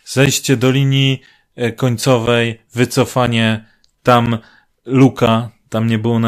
Zejście do linii e, końcowej, wycofanie, tam luka, tam nie było